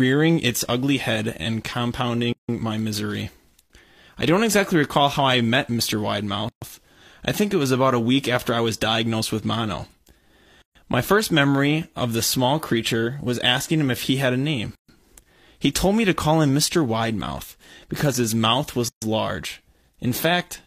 rearing its ugly head and compounding my misery. I don't exactly recall how I met Mr. Widemouth. I think it was about a week after I was diagnosed with mono. My first memory of the small creature was asking him if he had a name. He told me to call him Mr. Widemouth because his mouth was large. In fact,